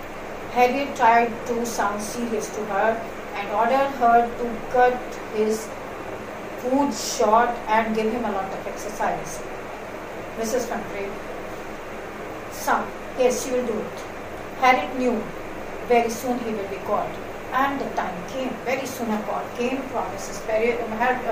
Herriot tried to sound serious to her and ordered her to cut his food short and give him a lot of exercise. Mrs. Penfield, some Yes, she will do it. Herriot knew very soon he will be called. And the time came. Very soon a call came from Mrs. Perry, uh, uh